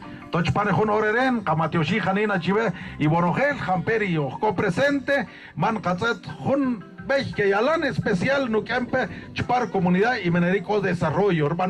Tochpanejon oreren, kamatioshi janina chive, y borogel, jamperi, presente, man katzet, jun Veis que Yalan especial no campe chupar comunidad y menerico desarrollo. urbanon